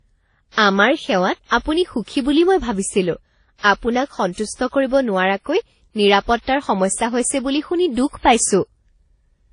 আমাৰ সেৱাত আপুনি সুখী বুলি মই ভাবিছিলোঁ। আপোনাক সন্তুষ্ট কৰিব নোৱৰাকৈ নিৰাপত্তাৰ সমস্যা হৈছে বুলি শুনি দুখ পাইছো।